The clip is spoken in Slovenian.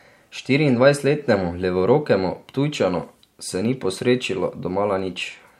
Štiriindvajsetletnemu levorokemu Ptujčanu se ni posrečilo domala nič.